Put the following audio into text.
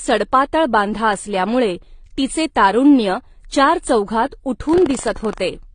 सडपातळ बांधा असल्यामुळे तिचे तारुण्य चारचौघात उठून दिसत होते.